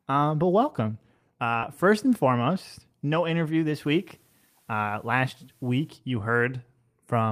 Um, but welcome. Uh, first and foremost, no interview this week. Uh, last week, you heard from